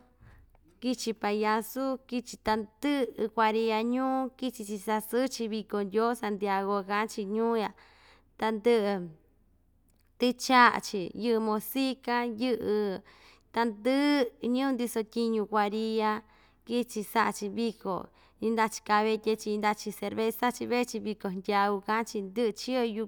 kichi payasu kichi tandɨ'ɨ kuariya ñuu kichi‑chi sasɨɨ‑chi viko ndyoo santiago ka'an‑chi ñuu ya tandɨ'ɨ ticha'a‑chi yɨ'ɨ mosika yɨ'ɨ tandɨ'ɨ ñɨvɨ ndiso tyiñu kuaria kichi sa'a‑chi viko yɨnda‑chi kavetye‑chi yɨnda'a‑chi cerveza‑chi vee‑chi viko hndyau ka'an‑chi ndɨ'ɨ chio